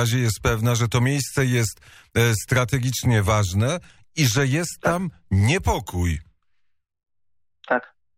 razie jest pewna, że to miejsce jest e, strategicznie ważne i że jest tak. tam niepokój. Tak.